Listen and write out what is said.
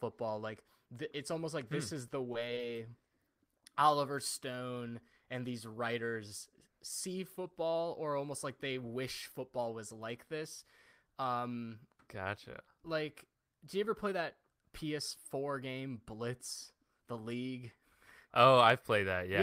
football. Like th- it's almost like this hmm. is the way Oliver Stone and these writers see football or almost like they wish football was like this. Um, gotcha. Like, do you ever play that PS4 game Blitz, the League? Oh, I've played that. Yeah.